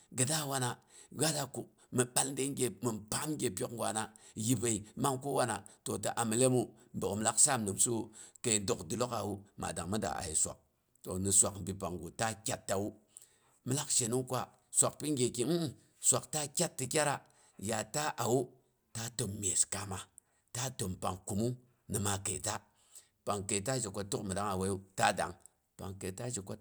ghi da wana ga da kuƙ mi ɓal dai ge mhu panam ge pyok gwa na, yibai mang kowana. To ta amyellem mu mi lak sam ninsuwu kai dok thilokha wu ma dangmi da aye suwak to ni suwak bi pang guh ta kyaatawu, mi lak she nong ku suwak pi ge ki mh- mh. Swsak ta kyaati kyanda ya ta awu ta tun mess kamaah ta tim pang kumung ni ma kaita. Pang kaita jeko tok mhi dangha wuwaiwu ta dang. Pang kaita jeko